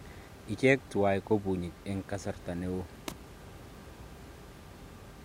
ichek tuwai ko punyik eng kasarta neo